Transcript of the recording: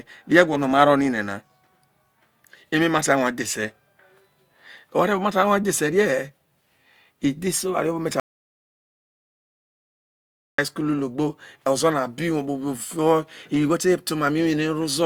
di egwo no ma ro ni ne na emi ma sai pue dhese oware ovo no ma sai rue dhese rie he edhese owaru ovo no ma ta mai isukulu logbo ozo na abo iwo luku fiho we te te emamọ iwo no ero oze